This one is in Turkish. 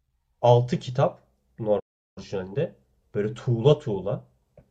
6 kitap normalde orijinalinde. Böyle tuğla tuğla.